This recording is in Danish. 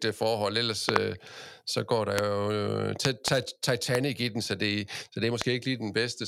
forhold, ellers øh, så går der jo øh, Titanic i den, så det, så det er måske ikke lige den bedste